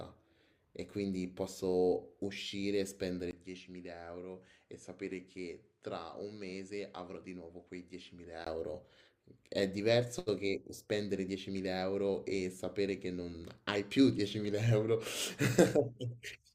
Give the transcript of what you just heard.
e quindi posso uscire e spendere 10.000 euro e sapere che tra un mese avrò di nuovo quei 10.000 euro. È diverso che spendere 10.000 euro e sapere che non, hai più 10.000 euro?